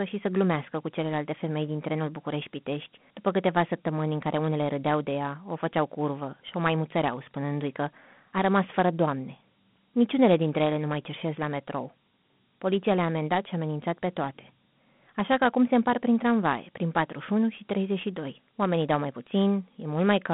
și să glumească cu celelalte femei din trenul București-Pitești, după câteva săptămâni în care unele râdeau de ea, o făceau curvă și o mai muțăreau, spunându-i că a rămas fără doamne. Niciunele dintre ele nu mai cerșesc la metrou. Poliția le-a amendat și amenințat pe toate – Așa că acum se împar prin tramvaie, prin 41 și 32. Oamenii dau mai puțin, e mult mai